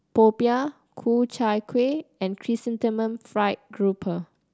popiah Ku Chai Kueh and Chrysanthemum Fried Grouper